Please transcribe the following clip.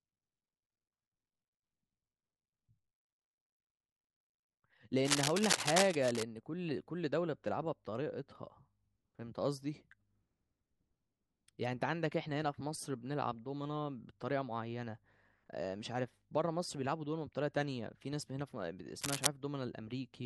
لان هقول لك حاجة لان كل كل دولة بتلعبها بطريقتها فهمت قصدي يعني انت عندك احنا هنا في مصر بنلعب دومنة بطريقة معينة اه مش عارف بره مصر بيلعبوا دومنة بطريقة تانية في ناس هنا في م- اسمها مش عارف دومنة الامريكي